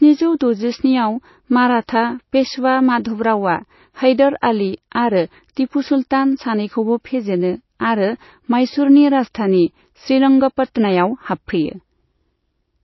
जिस्निजौ द'जिस्नि आव माराठा पेशवा माधवरावआ हैदर आली आरो टीपू सुलतान सानैखौबो फेजेनो आरो माइसुरनि राजधानी श्रीरंगपटनायाव हाबफैयो।